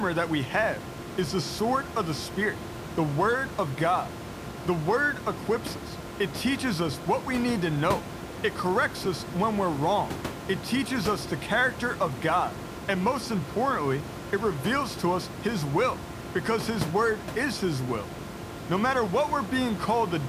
that we have is the sword of the Spirit, the Word of God. The Word equips us, it teaches us what we need to know, it corrects us when we're wrong, it teaches us the character of God, and most importantly, it reveals to us His will because His word is His will. No matter what we're being called to